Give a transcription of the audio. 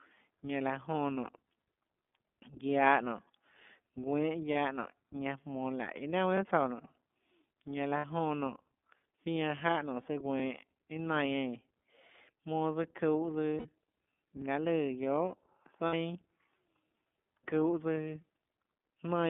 guenhå guiahã nonê ñanã jmonå laùhå iâ naunà guiohà tsouã nonê ñanã laã jonã nonê zianã jáhã nonê søã guenhå iâ nainã eínã jmonå tsøã çuhå tsøã lahê lùã guiohà zainâ çuhå tsøã